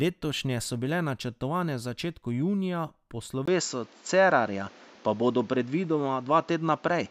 Letošnje so bile načrtovane v začetku junija, po slovesu Cerarja pa bodo predvidoma dva tedna prej.